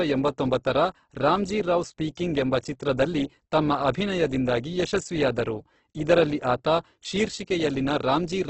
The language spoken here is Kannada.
ಎಂಬತ್ತೊಂಬತ್ತರ ರಾಮ್ಜೀ ರಾವ್ ಸ್ಪೀಕಿಂಗ್ ಎಂಬ ಚಿತ್ರದಲ್ಲಿ ತಮ್ಮ ಅಭಿನಯದಿಂದಾಗಿ ಯಶಸ್ವಿಯಾದರು, ಇದರಲ್ಲಿ ಆತ ಶೀರ್ಷಿಕೆಯಲ್ಲಿನ ರಾಮ್ಜೀ